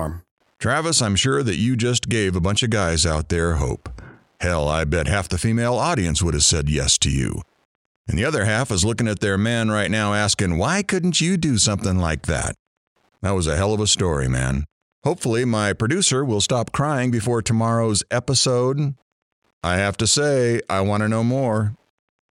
farm. Travis, I'm sure that you just gave a bunch of guys out there hope. Hell, I bet half the female audience would have said yes to you. And the other half is looking at their man right now asking, why couldn't you do something like that? That was a hell of a story, man. Hopefully, my producer will stop crying before tomorrow's episode. I have to say, I want to know more.